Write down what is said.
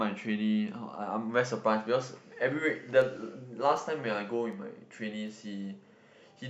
my trainee I I'm very surprised because every week the last time when I go with my trainee see he